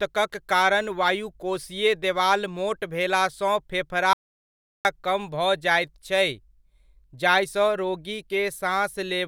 ऊतकक कारण वायुकोशीय देवाल मोट भेलासँ फेफड़ाक कम भऽ जाइत छै, जाहिसँ रोगीकेँ साँस